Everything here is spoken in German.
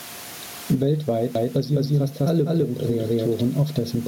Weltweit basieren fast alle Brutreaktoren auf dessen